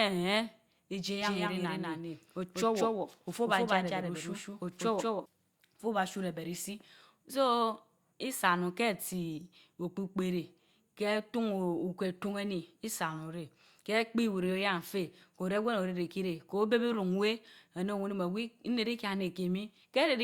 eenkeen indie yen iren nnan neh. Ochovwor Ofuwch ossa Jarek bérés. usha. Ochovor ofu och oba shuréh be rén isii. so isa onun ke tsi okpikpe réh. Kéh tun okwe atun enii, isa onun reh kéh kpi owiri oyian oréhgwen oréyri kireh, ko béh bi nuun wéh aneh owinime ogwi, ńnerikien néh kemi, karé ri